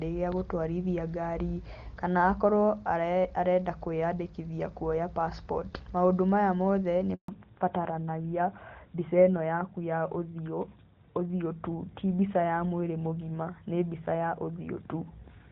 kĩa gũtwarithia ngari, kana akorwo arenda kũĩandĩkithia kuoya passport. Maũndũ maya mothe nĩ mabataragia mbica ĩno yaku ya ũthiũ, ũthiũ tu, ti mbica ya mwĩrĩ mũgima nĩ mbica ya ũthiũ tu.